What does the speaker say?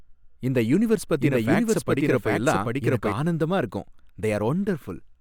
இந்த யூனிவர்ஸ் பத்தின ஃபேக்ட்ஸ படிக்கறப்ப எல்லாம் எனக்கு ஆனந்தமா இருக்கும். They are wonderful!